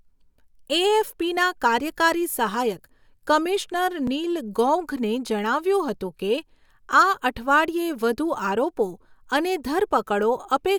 એએફપીના કાર્યકારી સહાયક commissioner Neil ગૌઘને જણાવ્યુંં હતું કે આ અઠવાડિયે વધુ આરોપો અને ધરપકડો